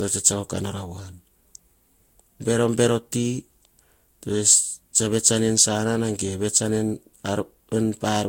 nor tsetsako ka nor avoan. Bero bero ti tsa vets ane en sanaka